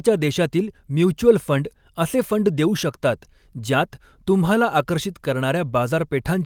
देशातील mutual fund असे fund देऊ शकतात ज्यांत तुम्हाला आकर्षित करणाऱ्या बाजारपेठांच्या